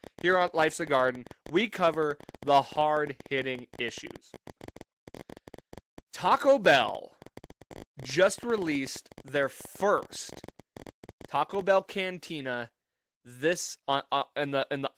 here on Life's a Garden, we cover the hard hitting issues. Taco Bell just released their first Taco Bell Cantina this on, uh, uh, in the in the